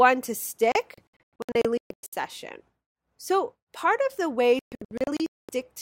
one to stick when they leave the session. So, part of the way to really stick